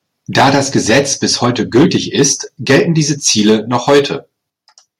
Da das Gesetz bis heute gültig ist, gelten diese Ziele noch heute.